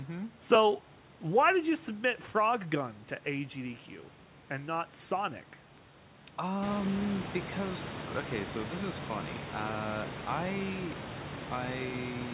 mm-hmm. So, why did you submit Frogun to AGDQ and not Sonic? Um, because okay, so this is funny. Uh, I I